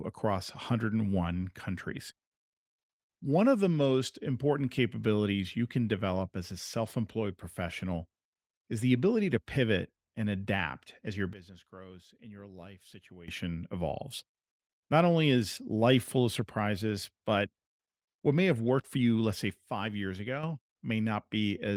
across 101 countries. One of the most important capabilities you can develop as a self employed professional is the ability to pivot and adapt as your business grows and your life situation evolves. Not only is life full of surprises, but what may have worked for you, let's say five years ago, may not be as